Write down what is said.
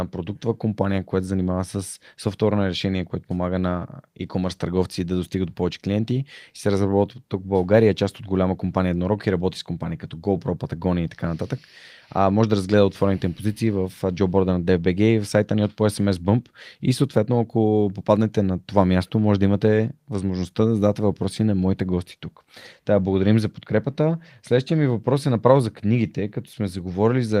продуктова компания, която занимава с софтуерно решение, което помага на e-commerce търговци да достигат до повече клиенти и се разработва тук в България, част от голяма компания Еднорог и работи с компании като GoPro, Patagonia и така нататък а, може да разгледа отворените им позиции в джоборда на DFBG и в сайта ни от по SMS Bump. И съответно, ако попаднете на това място, може да имате възможността да зададете въпроси на моите гости тук. Та, благодарим за подкрепата. Следващия ми въпрос е направо за книгите, като сме заговорили за